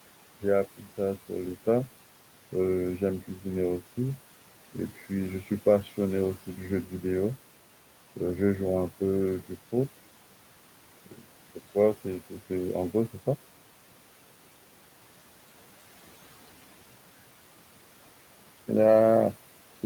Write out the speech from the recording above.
J'ai appris ça sur l'État. Euh, j'aime cuisiner aussi. Et puis, je suis passionné aussi du jeu de vidéo. Euh, je joue un peu du foot, je crois. C'est, c'est, c'est, en gros, c'est ça. Ah,